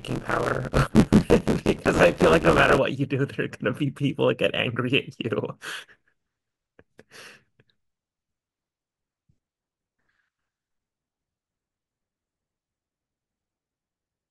making power over it because I feel like no matter what you do, there are gonna be people that get angry at you.